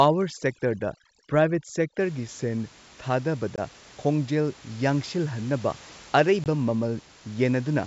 power ꯁꯦꯛꯇꯔꯗ private ꯁꯦꯛꯇꯔꯒꯤ ꯁꯦꯟ ꯊꯥꯗꯕꯗ ꯈꯣꯡꯖꯦꯜ ꯌꯥꯡꯁꯤꯜꯍꯟꯅꯕ ꯑꯔꯩꯕ ꯃꯃꯜ ꯌꯦꯟꯅꯗꯨꯅ